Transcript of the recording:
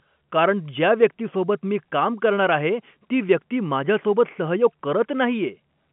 कारण ज्या व्यक्तीसोबत मी काम करणार आहे ती व्यक्ती माझ्यासोबत सहयोग करत नाहीये.